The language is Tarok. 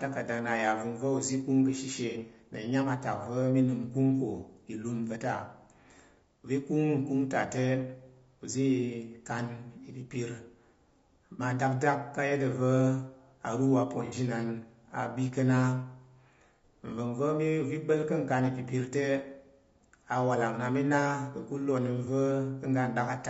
atakada na ya vəng va̱ uzi kung ka̱shishe na nyam atak va̱ mi nəm nkung ko ki ilum va̱ ta uvi kung nkung ta te uzi kan ipipir ma dakdak ka yada va̱ aruhu aponzinan a bi ka̱ na nvəng va̱ mi gba̱l ka kan pipir te awalang na mi na ka̱kul onəm va̱ ka nɗaktak